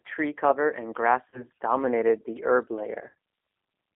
tree cover and grasses dominated the herb layer.